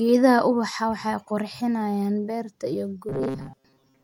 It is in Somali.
Geedaha ubaxa waxay qurxinayaan beerta iyo guryaha.